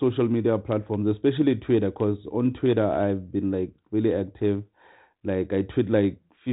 social media platforms, especially Twitter, because on Twitter, I've been like really active like I tweet like